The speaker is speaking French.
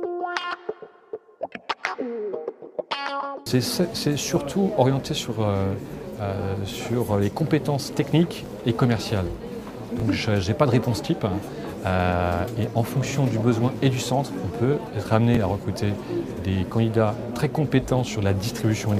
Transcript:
C'est surtout orienté sur, euh, sur les compétences techniques et commerciales. Donc je n'ai pas de réponse type. Hein. Euh, et en fonction du besoin et du centre, on peut être amené à recruter des candidats très compétents sur la distribution et